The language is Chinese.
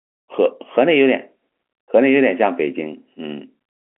河河内有点，河内有点像北京，嗯，